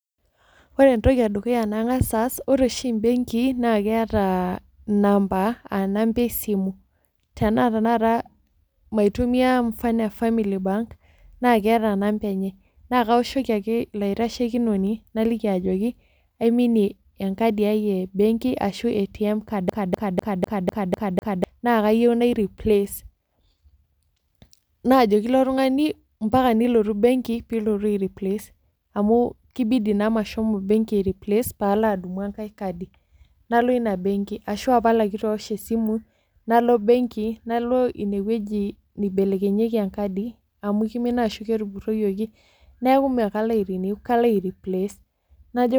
Oore entoki e dukuya nang'as aas oore ooshi imbenkii naa keeta inampa aah inampa esimu. Tenaa tanakata maitumia mfano ee Family Bank naa keeta inamba eenye naa kaoshoki aake iilo aitashekinoni naliki ajoki aimnie enkadi ai embenki arashu ATM aai, naa kayieu naireplace. Naajoki ilo tung'ani mpaka nilotu benki pee ilotu aireplace, amuu kibidi naa mashomo benki aalo aireplace peyie aalo adumu enkae kadi. Nalo iina benki arashu apal aake eitu aosh esimu nalo iina benki nalo iine wueji neibelekenyieki enkadi, amuu keimina arashu ketupuroyioki. Niaku imekalo airenew, kalo aireplace. Najo